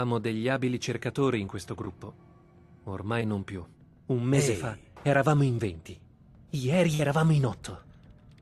degli abili cercatori in questo gruppo. Ormai non più. Un mese Ehi. fa eravamo in 20. Ieri eravamo in 8.